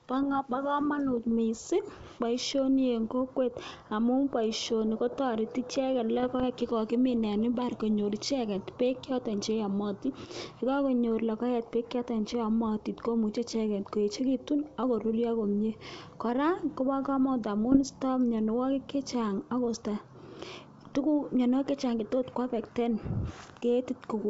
Bo kamanut mising boisioni eng kokwet amun boisioni kotoreti icheket logoek che kokimin eng imbaar konyor icheket beek choto che yamatin, ye kakonyor logoek beek choto che yamatin komuchei icheket koechekitun ak koruryo komnye. Kora kobo kamanut amun istoi mianwokik chechang ako isto mianwokik chechang che tos afekten ketit